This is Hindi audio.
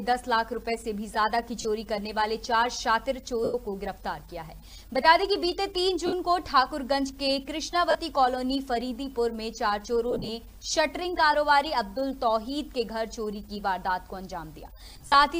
10 लाख रुपए से भी ज्यादा की चोरी करने वाले चार शातिर चोरों को गिरफ्तार किया है बता दें कि बीते 3 जून को ठाकुरगंज के कृष्णावती कॉलोनी फरीदीपुर में चार चोरों ने शटरिंग कारोबारी अब्दुल तौहीद के घर चोरी की वारदात को अंजाम दिया साथ ही